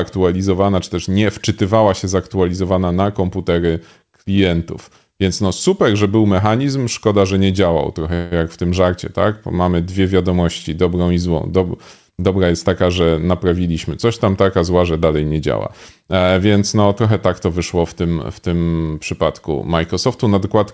aktualizowana, czy też nie wczytywała się zaktualizowana na komputery klientów. Więc no super, że był mechanizm, szkoda, że nie działał, trochę jak w tym żarcie, tak? Bo mamy dwie wiadomości, dobrą i złą. Dob dobra jest taka, że naprawiliśmy coś tam, taka zła, że dalej nie działa. E, więc no trochę tak to wyszło w tym, w tym przypadku Microsoftu. Na dokładkę